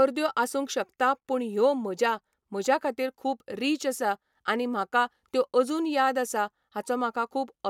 अर्द्यो आसूंक शकता पूण ह्यो म्हज्या म्हज्या खातीर खूब रीच आसा आनी म्हाका त्यो अजून याद आसा हाचो म्हाका खूब